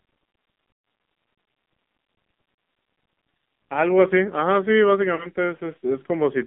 Algo así, ajá, sí, básicamente es, es, es como si